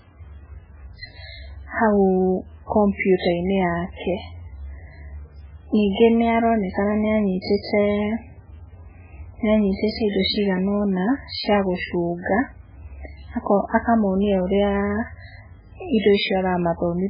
hau kombyutainĩ yake. Ningĩ nĩaronekana nĩanyitĩte, nĩanyitĩte indo ciganona, cia gũcunga, ako akamonia ũrĩa, indo icio aramathomithia